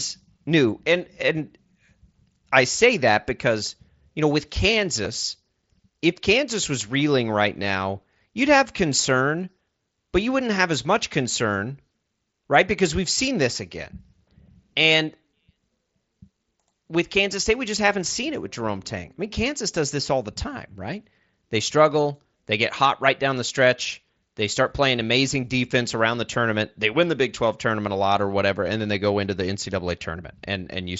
new. And and I say that because you know, with Kansas, if Kansas was reeling right now, you'd have concern, but you wouldn't have as much concern, right? Because we've seen this again. And with Kansas State, we just haven't seen it with Jerome Tang. I mean, Kansas does this all the time, right? They struggle, they get hot right down the stretch, they start playing amazing defense around the tournament. They win the Big 12 tournament a lot or whatever, and then they go into the NCAA tournament and, and you